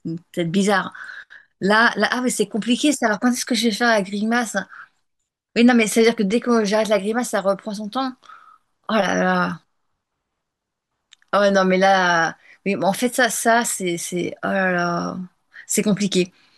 une tête bizarre. Là, là, ah oui, c'est compliqué ça. Alors, quand est-ce que je vais faire la grimace? hein? Oui, non, mais c'est-à-dire que dès que j'arrête la grimace, ça reprend son temps. Oh là là. Ah ouais, non, mais là. Oui, mais en fait, ça, ça, c'est. c'est- Oh là là. C'est compliqué.